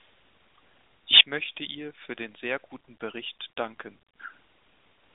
Ich möchte ihr für den sehr guten Bericht danken.